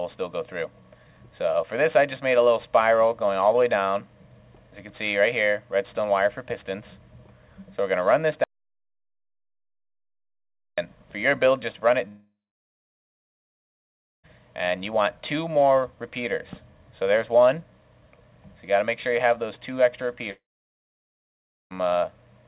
will still go through. So for this I just made a little spiral going all the way down. As you can see right here, redstone wire for pistons. So we're going to run this And for your build, just run it And you want two more repeaters. So there's one. So you got to make sure you have those two extra repeaters. some uh,